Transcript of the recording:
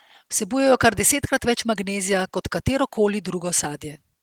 Vsebujejo kar desetkrat več magnezija kot katero koli drugo sadje.